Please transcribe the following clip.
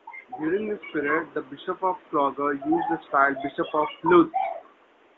During this period the Bishop of Clogher used the style "Bishop of Louth".